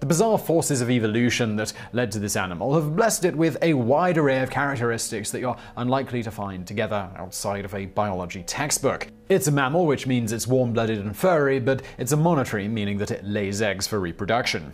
The bizarre forces of evolution that led to this animal have blessed it with a wide array of characteristics that you're unlikely to find together outside of a biology textbook. It's a mammal, which means it's warm-blooded and furry, but it's a monotreme, meaning that it lays eggs for reproduction.